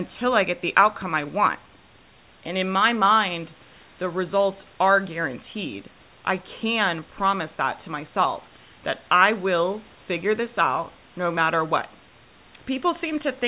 until I get the outcome I want. And in my mind, the results are guaranteed. I can promise that to myself that I will figure this out no matter what. People seem to